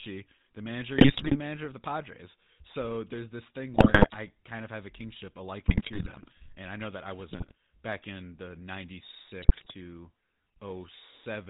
Bochy, the manager, used to be the manager of the Padres. So there's this thing where I kind of have a kingship, a liking to them. And I know that I wasn't back in the 96 to 07